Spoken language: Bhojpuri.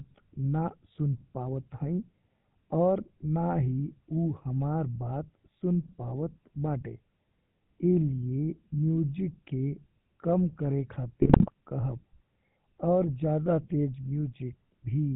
ना सुन पावत हईं। और ना ही ऊ हमार बात सुन पावत बाड़े ए लिए म्यूजिक के कम करे खातिन कहा। और ज्यादा तेज म्यूजिक भी